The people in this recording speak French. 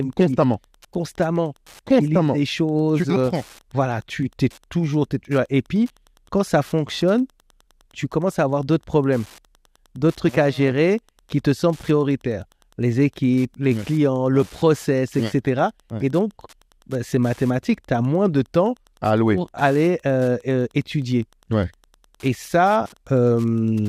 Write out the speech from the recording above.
Constamment. constamment. Constamment. des choses. voilà, tu es toujours, t'es toujours. Et puis, quand ça fonctionne, tu commences à avoir d'autres problèmes, d'autres trucs à ah. gérer qui te semblent prioritaires. Les équipes, les clients, le process, etc. Et donc, bah, c'est mathématique, tu as moins de temps pour aller euh, euh, étudier. Et ça, euh,